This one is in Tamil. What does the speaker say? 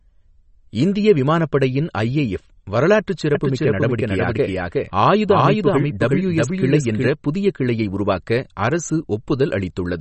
இந்திய விமானப்படையின் ஐஏஎஃப் வரலாற்றுச் சிறப்புமிக்க நடவடிக்கையாக, ஆயுத அமைப்புகள் டபிள்யூஎஸ் கிளை என்ற புதிய கிளையை உருவாக்க அரசு ஒப்புதல் அளித்துள்ளது.